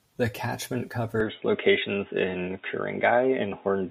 The catchment covers locations in Ku-ring-gai and Hornsby